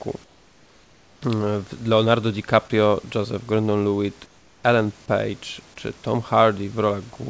Mm, Leonardo DiCaprio, Joseph Gordon-Lewitt, Ellen Page czy Tom Hardy w rolach